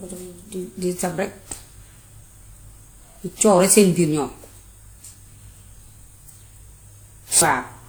coko di di sab rekk. Coow la seen biir ñoom saar.